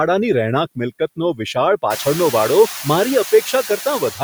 ભાડાની રહેણાંક મિલકતનો વિશાળ પાછળનો વાડો મારી અપેક્ષા કરતાં વધારે